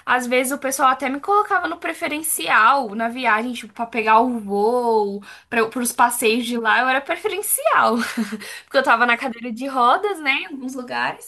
às vezes, o pessoal até me colocava no preferencial na viagem, tipo, pra pegar o voo para os passeios de lá, eu era preferencial. Porque eu tava na cadeira de rodas, né, em alguns lugares.